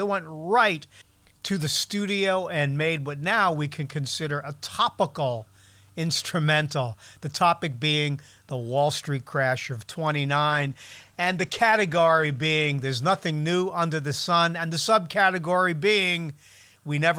went right to the studio and made what now we can consider a topical instrumental. The topic being the Wall Street crash of 29, and the category being there's nothing new under the sun, and the subcategory being we never